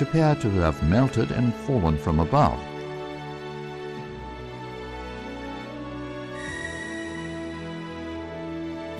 appear to have melted and fallen from above.